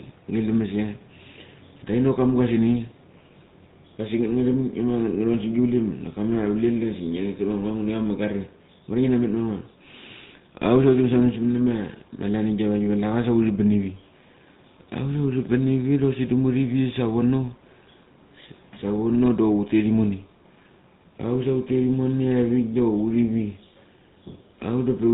glemia inok amugasini vasik nget ngaram, ama ngatngaran samat giu lim da kama da asik mangare mamar ngi namet mavanam. Auk sa hutet savono siminima malangi avaik. Velacha sa huri ban ivi. Auk sa huri ban ivi dok sidem hut ivi savono. Savono dok hutet imone, auk sa hutet imone avik da hurivi. Auk dape